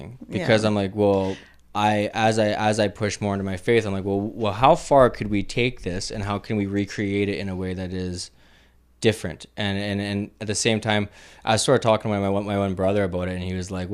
because yeah. I'm like, well, I as I as I push more into my faith, I'm like, well, well, how far could we take this, and how can we recreate it in a way that is different? And and and at the same time, I was sort of talking to my my, one brother about it, and he was like,